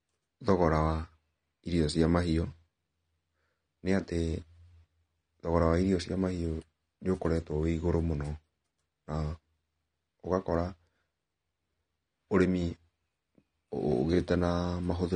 thogora wa irio cia mahiũ, nĩ atĩ thogora wa irio icio cia mahiũ nĩ ũkoretwo wĩ igũrũ mũno, ũgakora ũrĩmi ũgĩte na mahũthĩro